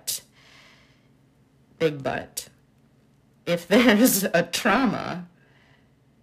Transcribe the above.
big butt, if there's a trauma,